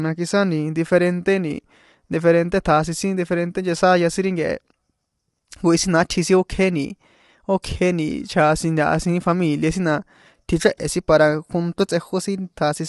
na quizá nti diferente nti diferente tjasin sin diferente nchsáya ri nkehe a nkojín sin sátsji ókje nti ókje nti chjasin ntaha siín famílie sin na tjichréhe̱ sin para juntoé tsꞌejó sin tjasin